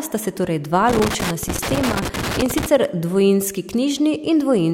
sta se torej dva ločena sistema, in sicer dvojinski knjižni in